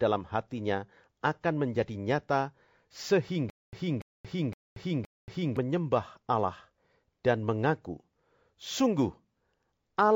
dalam hatinya akan menjadi nyata, sehingga menyembah Allah dan mengaku, "Sungguh,